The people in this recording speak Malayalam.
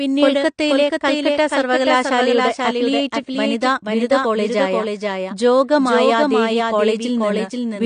പിന്നീട്, കൊൽക്കത്തയിലെ കൽക്കട്ട സർവകലാശാലയുടെ അഫിലിയേറ്റഡ് വനിതാ ബിരുദ കോളേജായ ജോഗമായാ ദേവി കോളേജിൽ നിന്ന്